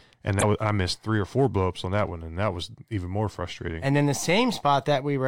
And that was, I missed three or four blow ups on that one. And that was even more frustrating. And then the same spot that we were